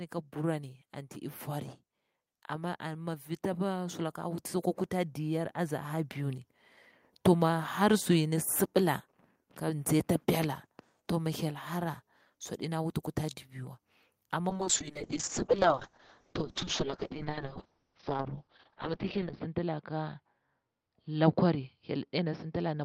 ni ka bura ni anti iy fari amma an mi viti opa sula ke a wuti tsi akwa ɗi yaru a nza a biu ni, to mi har su yini sibila, ka nzi a ta pela, to mi hyel hara swa dina wut kutadir biu wa amma mi suyini aɗi sibila wata tsu sula ɗi naji ana faru amma tin hyel ana sinti ka nakori helene sauki